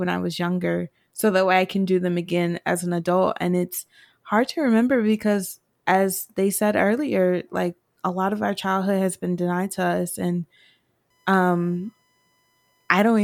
when I was younger so that way I can do them again as an adult. And it's hard to remember because, as they said earlier, like a lot of our childhood has been denied to us. And um, I don't